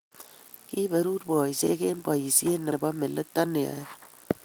Kiiberur boisiek eng' boisiet nebomalekto neyoei inendet.